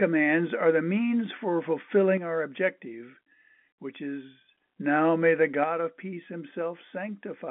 commands are the means for fulfilling our objective, which is now may the God of peace himself sanctify